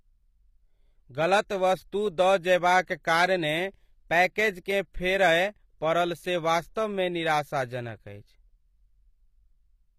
गलत वस्तु दऽ जयबाक कारणेँ पैकेजकेँ फेरय पड़ल से वास्तवमे निराशाजनक अछि।